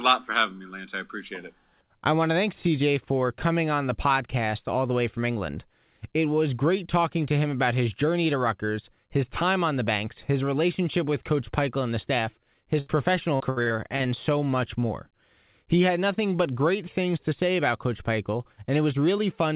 lot for having me, Lance. I appreciate it. I want to thank CJ for coming on the podcast all the way from England. It was great talking to him about his journey to Rutgers, his time on the banks, his relationship with Coach Pikiell and the staff, his professional career, and so much more. He had nothing but great things to say about Coach Pikiell, and it was really fun